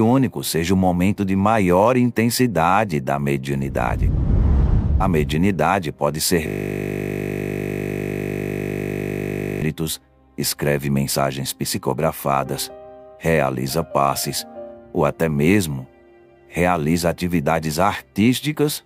mediúnico seja o momento de maior intensidade da mediunidade. A mediunidade pode ser espíritos, escreve mensagens psicografadas, realiza passes ou até mesmo realiza atividades artísticas